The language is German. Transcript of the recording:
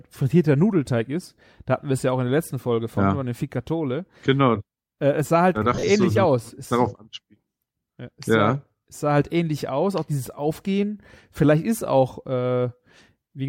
frittierter Nudelteig ist. Da hatten wir es ja auch in der letzten Folge von, ja. von den Ficatole. Genau. Äh, es sah halt ähnlich so, aus. Es, darauf anspielen. Ja, es, ja. Sah, es, Sah, halt ähnlich aus, auch dieses Aufgehen. Vielleicht ist auch, äh, wie